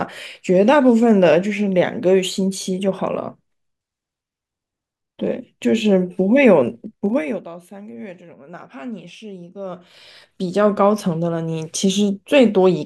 绝大部分的就是两个星期就好了。对，就是不会有不会有到三个月这种的，哪怕你是一个比较高层的了，你其实最多一